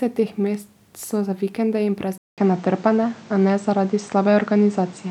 teh mest so za vikende in praznike natrpane, a ne zaradi slabe organizacije.